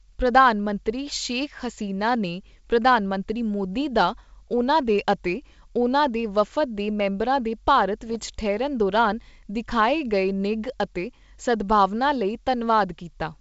ਪ੍ਰਧਾਨ ਮੰਤਰੀ ਸ਼ੇਖ ਹਸੀਨਾ ਨੇ ਪ੍ਰਧਾਨ ਮੰਤਰੀ ਮੋਦੀ ਦਾ ਉਨ੍ਹਾਂ ਦੇ ਅਤੇ ਉਨ੍ਹਾਂ ਦੇ ਵਫਦ ਦੇ ਮੈਂਬਰਾਂ ਦੇ ਭਾਰਤ ਵਿੱਚ ਠਹਿਰਨ ਦੌਰਾਨ ਦਿਖਾਏ ਗਏ ਨਿੱਘ ਅਤੇ ਸਦਭਾਵਨਾ ਲਈ ਧੰਨਵਾਦ ਕੀਤਾ।